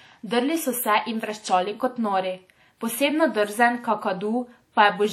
Drli so se in vreščali kot nori, posebno drzen kakadu pa je